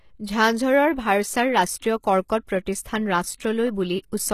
ঝাঝৰৰ ভাড়চাৰ ৰাষ্ট্ৰীয় কৰ্কট প্ৰতিষ্ঠান ৰাষ্ট্ৰলৈ বুলি